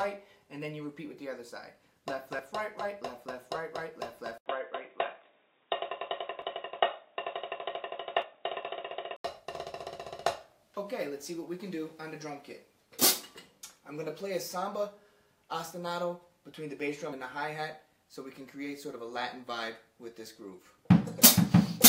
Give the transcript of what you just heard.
right, and then you repeat with the other side. Left, left, right, right, left, left, right, right, left, left, right, right, left. Okay, let's see what we can do on the drum kit. I'm going to play a samba ostinato between the bass drum and the hi-hat so we can create sort of a Latin vibe with this groove.